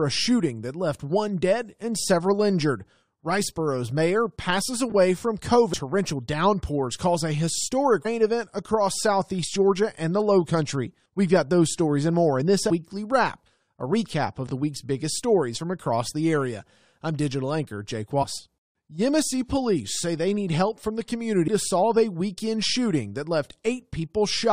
a shooting that left one dead and several injured. Riceboro's mayor passes away from COVID, torrential downpours cause a historic rain event across southeast Georgia and the Lowcountry. We've got those stories and more in this Weekly Wrap, a recap of the week's biggest stories from across the area. I'm digital anchor Jake Wallace. Yemassee police say they need help from the community to solve a weekend shooting that left eight people shot,